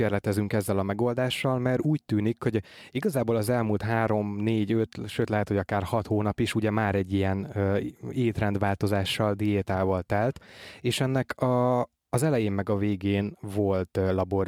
kísérletezünk ezzel a megoldással, mert úgy tűnik, hogy igazából az elmúlt három, négy, öt, sőt lehet, hogy akár hat hónap is ugye már egy ilyen ö, étrendváltozással, diétával telt, és ennek a, az elején meg a végén volt